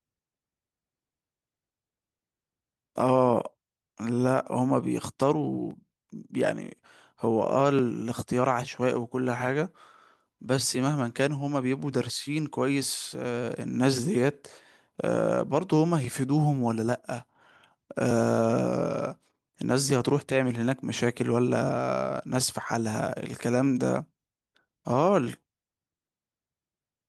اه لا هم بيختاروا يعني هو اه الاختيار عشوائي وكل حاجة بس مهما كان هما بيبقوا دارسين كويس آه، الناس ديت آه، برضه هما هيفيدوهم ولا لأ آه، الناس دي هتروح تعمل هناك مشاكل ولا ناس في حالها الكلام ده اه ال-